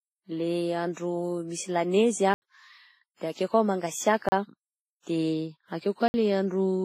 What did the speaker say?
le andro misy lanezy, de akeo koa mangasiàka de akeo koa le andro